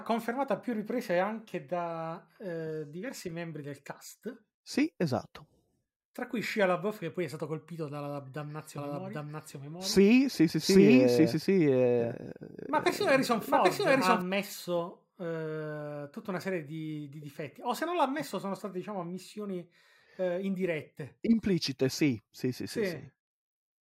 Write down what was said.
confermata a più riprese anche da eh, diversi membri del cast. Sì, esatto. Tra cui Shia LaBeouf, che poi è stato colpito dalla dannazio memoria. Sì, sì, sì, sì. Eh, eh, Ma persino Harrison Ford ha ammesso eh, tutta una serie di, di, difetti. O se non l'ha ammesso, sono state, diciamo, ammissioni eh, indirette. Implicite, sì, sì, sì. sì. sì. sì.